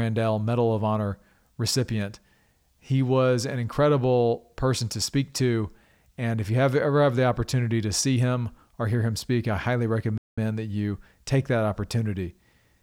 Crandall, Medal of Honor recipient. He was an incredible person to speak to. And if you have ever have the opportunity to see him or hear him speak, I highly recommend that you take that opportunity.